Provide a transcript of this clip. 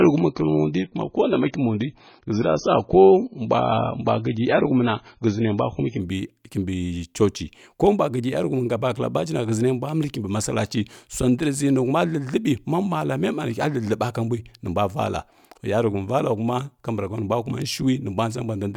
yarumi klandui kuma konama kimbundui ghə ʒira sa ko mbuwa, mbuwa gəgi yaruhumuna ghəʒi ne mbula humi kimbi chouchi ko mbula gəʒi yaruhumi ga bakala bajina ghəʒi nembula məli kimbi malachi sua ndrʒi nɨhuma lələɓi ma malamai mba nihə llələɓaka mbui nimbuwa vala ula yaruhumi vala huma kambrahənimbula kumani shui nimbuwa nʒa mba dindri